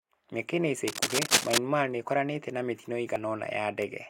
Mĩaka-inĩ ya ica ikuhĩ, Mynmar nĩ ĩkoranĩtĩ na mĩtino iigana ũna ya ndege.